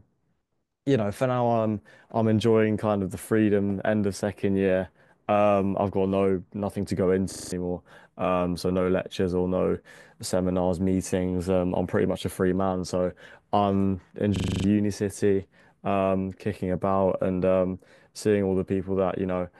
you know, for now I'm I'm enjoying kind of the freedom end of second year. Um, I've got no nothing to go into anymore. Um, so no lectures or no seminars, meetings. Um, I'm pretty much a free man, so I'm enjoying the uni city, um, kicking about and um, seeing all the people that, you know,